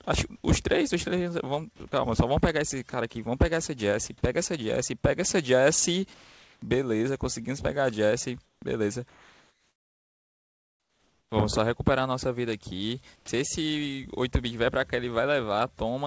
Acho os três, os três. vão calma, só vamos pegar esse cara aqui. Vamos pegar essa Jess. Pega essa Jess. Pega essa Jess. Beleza, conseguimos pegar a Jessie. Beleza. Vamos só recuperar nossa vida aqui. Se esse 8-bit vai pra cá, ele vai levar. Toma,